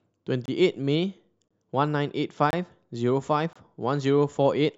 twenty eight May one nine eight five zero five one zero four eight